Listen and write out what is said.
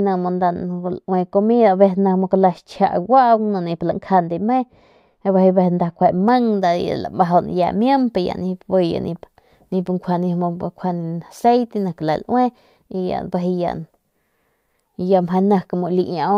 ni nda laui mimp y biu ndalaui ljiee ni mu